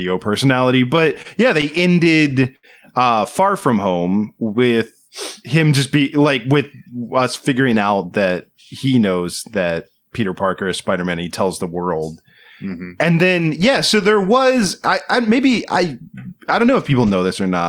personality. But yeah, they ended uh, Far From Home with him just be like with us figuring out that he knows that Peter Parker is Spider Man. He tells the world Mm-hmm. And then yeah, so there was I, I, maybe I I don't know if people know this or not,